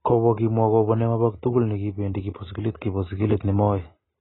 Kobo kimwa kobo ne mebok tugul ne kibendi kibo sigilet kibo sigilet nemoi.